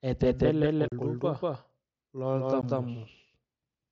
Etebele oltupa lo thamos.